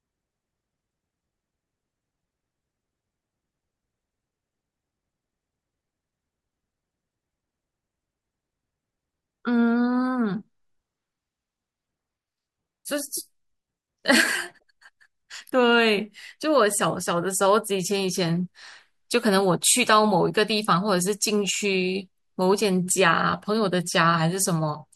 嗯，就是。对，就我小小的时候，以前以前，就可能我去到某一个地方，或者是进去某一间家、朋友的家还是什么，